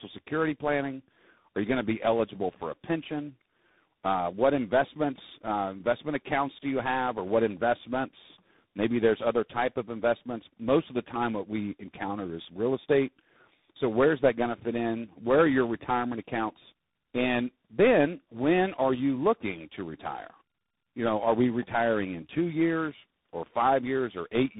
Security planning. Are you going to be eligible for a pension? Uh, what investments, uh, investment accounts do you have, or what investments? Maybe there's other type of investments. Most of the time, what we encounter is real estate so where's that going to fit in? Where are your retirement accounts? And then when are you looking to retire? You know, are we retiring in two years or five years or eight